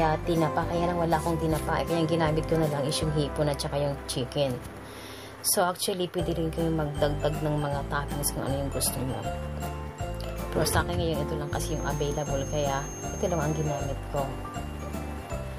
kaya tinapa. Kaya lang wala akong tinapa. Eh, kaya ginamit ko na lang is yung hipon at saka yung chicken. So actually, pwede rin kayo magdagdag ng mga toppings kung ano yung gusto nyo. Pero sa akin ngayon, ito lang kasi yung available. Kaya ito lang ang ginamit ko.